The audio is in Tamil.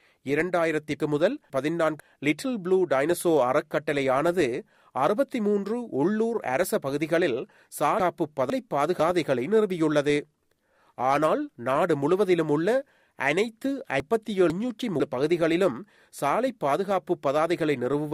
இரண்டாயிரத்தி பதினான்கு முதல் லிட்டில் ப்ளூ டைனசோ அறக்கட்டளையானது அறுபத்தி மூன்று உள்ளூர் அரச பகுதிகளில் சாலை பாதுகாப்பு பதாதைகளை நிறுவியுள்ளது ஆனால் நாடு முழுவதிலும் உள்ள அனைத்து ஐநூற்றி முப்பத்தி ஏழு பகுதிகளிலும் சாலை பாதுகாப்பு பதாதைகளை